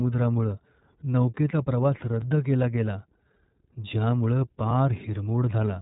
समुद्रामुळं नौकेचा प्रवास रद्द केला गेला, ज्यामुळं पार हिरमोड झाला.